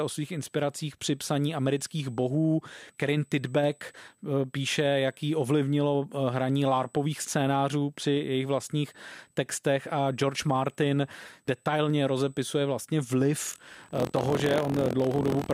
o svých inspiracích při psaní amerických bohů, Karin Tidbeck eh, píše, jaký ovlivnilo eh, hraní LARPových scénářů při jejich vlastních textech a George Martin detailně rozepisuje vlastně vliv eh, toho, že on dlouhou dobu